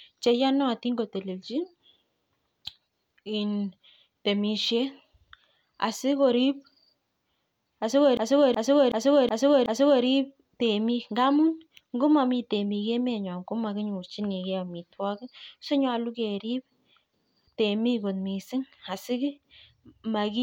cheiyonotin kotelelchi en temishet asikorip temik ngamun ngomomi temik emenyon komkinyorchinkee amitwogik sonyolu kerib temik kot missing asimat